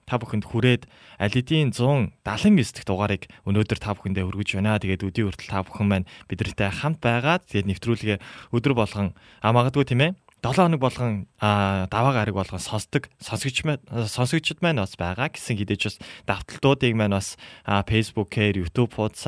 та бүхэнд хүрээд Алидийн 179 дахь дугаарыг өнөөдөр та бүхэндээ хүргэж байна. Тэгээд өдийн хүртэл та бүхэн маань бидэртэй хамт байгаад тэгээд нэвтрүүлгээ өдөр болгон аа магадгүй тийм ээ 7 хоног болгон даваа гараг болгон сонсдог сонсогч маань сонсогчд маань бас байгаа гэсэн хідэж бас давталтуудыг маань бас Facebook-ээр YouTube хуудасаар